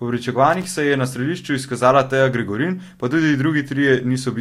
Po pričakovanjih se je na strelišču izkazala Teja Gregorin, pa tudi drugi trije niso